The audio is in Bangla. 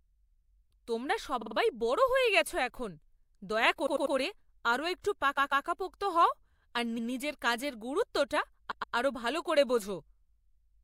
তোমরা সবাই বড় হয়ে গেছ এখন! দয়া করে আরও একটু পাকাপোক্ত হও আর নিজের কাজের গুরুত্বটা আরও ভালো করে বোঝো।